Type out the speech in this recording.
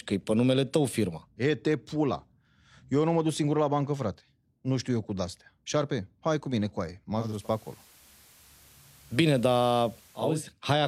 că e pe numele tău firma. E te pula! Eu nu mă duc singur la bancă, frate. Nu știu eu cu d-astea. Șarpe, hai cu mine, coaie. M-a ajuns pe acolo. Bine, dar auzi, hai